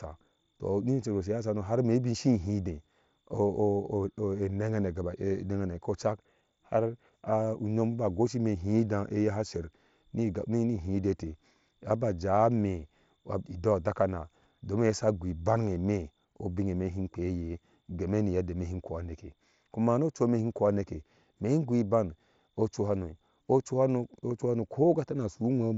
toni cer osiyasa hano har imɛ bisi enanghane gaba ɛnangahne ko cak har a unyonu ba gosime hideh yeha ser ni hide tɛɛ aba jame ido adaka naah doi yea guibange me obingeme si kpeye game nu yedde me si koh aneke kuma nu ɔchui me si koh ga tana su unweh